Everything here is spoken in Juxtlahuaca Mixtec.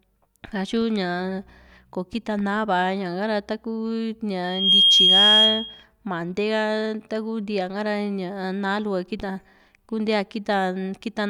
asu tyu ñaa kò´o kita na´a va´a ña ha´ra taku ña ntityi ha mantee ka taku ntiaa na´a lu ka kita kuntea kita kita